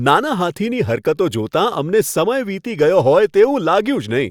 નાના હાથીની હરકતો જોતાં અમને સમય વીતી ગયો હોય તેવું લાગ્યું જ નહીં.